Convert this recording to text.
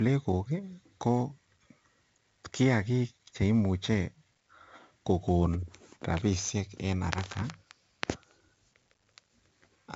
Kiplegok ko kiagik che imuchei kokon rabishek eng haraka.